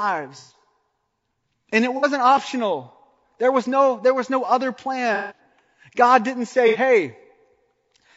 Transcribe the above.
lives. And it wasn't optional. There was no, there was no other plan. God didn't say, hey,